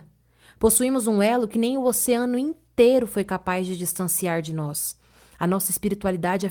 Possuímos um elo que nem o oceano inteiro foi capaz de distanciar de nós. A nossa espiritualidade é